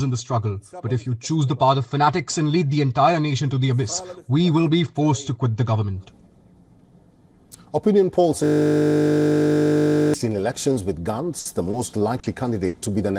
in the struggle. But if you choose the path of fanatics and lead the entire nation to the abyss, we will be forced to quit the government. Opinion polls in elections with Gantz, the most likely candidate to be the